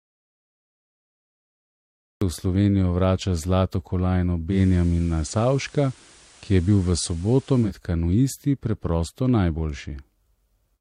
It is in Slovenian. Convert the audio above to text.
v Slovenijo vrača z zlato kolajno Benjamina Savška, ki je bil v soboto med kanuisti preprosto najboljši.